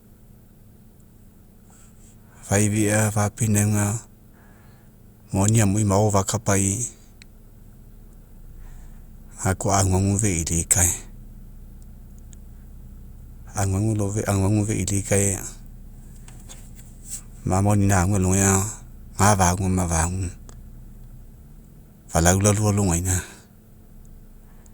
faifea fapinauga, moni amui maofakapai, gakoa a'aguagu feilikae, agugua aguagu feilikae, ma'amauiniai ague alogaiga. Ga faguoma fagu. Falaulalu alagoina.